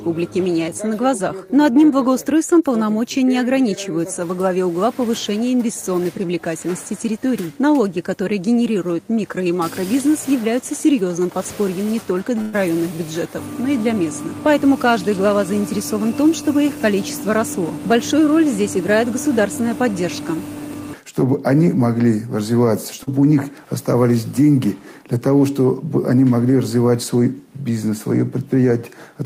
республики меняется на глазах. Но одним благоустройством полномочия не ограничиваются. Во главе угла повышение инвестиционной привлекательности территорий. Налоги, которые генерируют микро- и макробизнес, являются серьезным подспорьем не только для районных бюджетов, но и для местных. Поэтому каждый глава заинтересован в том, чтобы их количество росло. Большую роль здесь играет государственная поддержка поддержка. Чтобы они могли развиваться, чтобы у них оставались деньги для того, чтобы они могли развивать свой бизнес, свое предприятие,